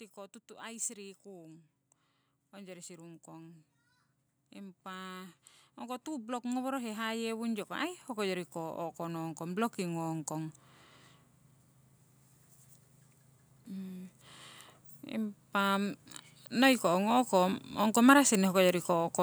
tikiko tutu ice rikung ongyori sirungkong. Impa ong ko tuu block ngoworohe hayewungyo aii hokoyori o'konongkong blocking ngongkong sirung kong. impa noi ko ong o'ko ong marasin, hokoyori ko